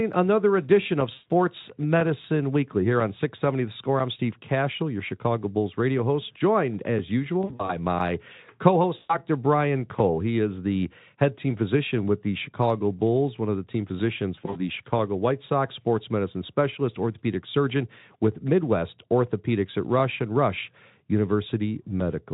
another edition of Sports Medicine Weekly here on 670 The Score. I'm Steve Kashul, your Chicago Bulls radio host, joined as usual by my co host, Dr. Brian Cole. He is the head team physician with the Chicago Bulls, one of the team physicians for the Chicago White Sox, sports medicine specialist, orthopedic surgeon with Midwest Orthopedics at Rush, and Rush University Medical